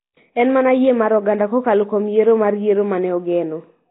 En mana yie mar oganda kokalo kuom yiero mar yiero ma ne ogeno